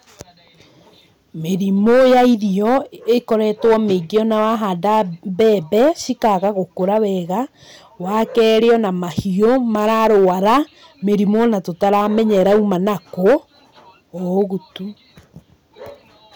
Mĩrimũ ya irio ĩkoretwo mĩingĩ ona wahanda mbembe, cikaga gũkũra wega, wakerĩ ona mahiũ, mararwara mĩrimũ ona tũtaramenya ĩrauma nakũ, oũguo tu